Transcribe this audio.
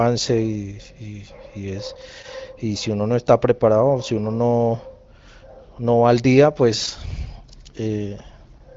avance y, y- y es, y si uno no está preparado, si uno no, no va al día, pues, eh,